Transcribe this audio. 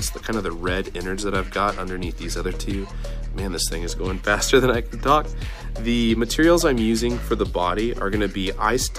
the kind of the red innards that I've got underneath these other two man, this thing is going faster than I can talk. The materials I'm using for the body are gonna be Ice